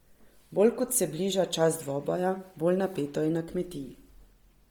Bolj ko se bliža čas dvoboja, bolj napeto je na kmetiji.